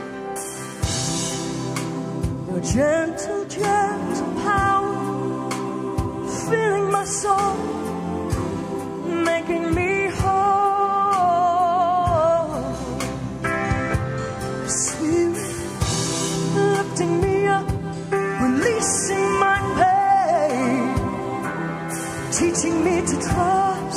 gentle, gentle power filling my soul, making me whole. Spirit lifting me up, releasing my pain, teaching me to trust,